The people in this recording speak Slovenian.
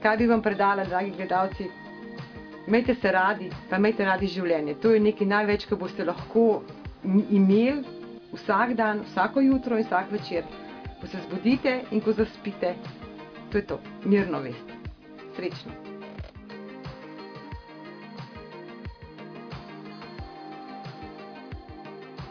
Kaj bi vam predala, dragi gledalci? Imejte se radi, pa imejte radi življenje. To je nekaj največ, ko boste lahko imeli vsak dan, vsako jutro in vsak večer. Ko se zbudite in ko zaspite, to je to. Mirno vest. Srečno.